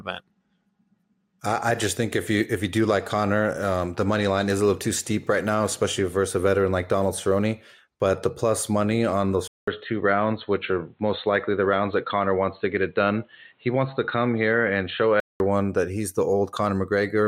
event? I just think if you if you do like Conor, um, the money line is a little too steep right now, especially versus a veteran like Donald Cerrone. But the plus money on those first two rounds, which are most likely the rounds that Conor wants to get it done, he wants to come here and show everyone that he's the old Conor McGregor